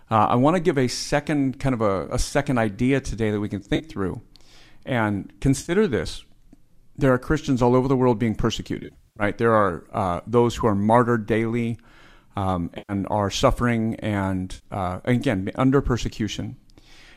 uh, I want to give a second kind of a, a second idea today that we can think through and consider this there are Christians all over the world being persecuted, right? There are uh, those who are martyred daily um, and are suffering and, uh, again, under persecution,